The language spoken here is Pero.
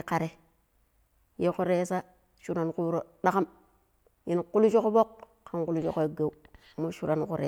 ka ree yigo zera shuron ƙuro ɗagam yunu kulshi shuk fuk kan kullishira gau ummo shura ku